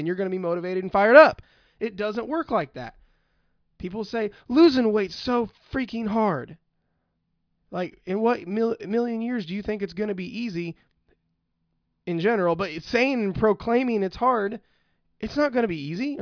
and you're going to be motivated and fired up. It doesn't work like that. People say, losing weight's so freaking hard. Like, in what mil- million years do you think it's going to be easy in general? But saying and proclaiming it's hard, it's not going to be easy. Are